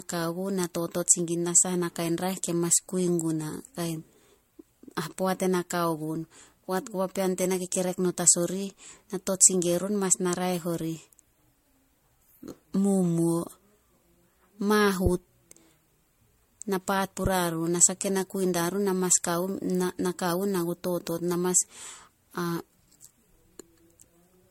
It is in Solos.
kao gun, na totot sin gun na saha nakai raeh ke mas kui guna poat ena kao gun. Poat go papean tena kekerek not as orih, na tot sin gue run mas na raeh orih. Na paat puria run. Nasah ke na kui diarun, na mas kao gun. Na kao gun ai na ku totot. Na mas